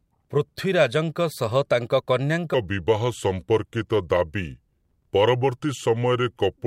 ପୃଥ୍ୱୀରାଜଙ୍କ ସହ ତାଙ୍କ କନ୍ୟାଙ୍କ ବିବାହ ସମ୍ପର୍କିତ ଦାବି ପରବର୍ତ୍ତୀ ସମୟରେ